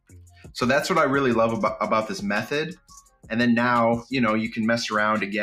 So that's what I really love about, about this method. And then now, you know, you can mess around again